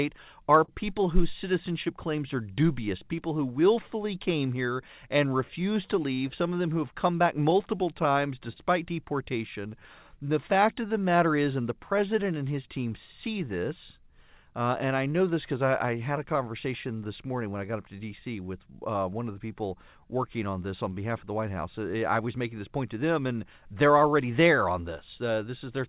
are people whose citizenship claims are dubious, people who willfully came here and refused to leave, some of them who have come back multiple times despite deportation. The fact of the matter is, and the president and his team see this. Uh, and I know this because I, I, had a conversation this morning when I got up to D.C. with uh, one of the people working on this on behalf of the White House. I was making this point to them, and they're already there on this. Uh, this is their